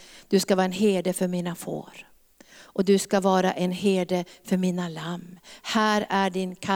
du ska vara en herde för mina får. Och du ska vara en herde för mina lamm. Här är din